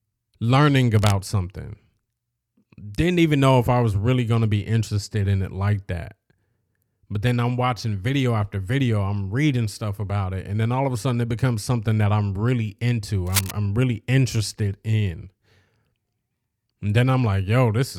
learning about something. Didn't even know if I was really going to be interested in it like that. But then I'm watching video after video, I'm reading stuff about it, and then all of a sudden it becomes something that I'm really into. I'm I'm really interested in. And then I'm like, yo, this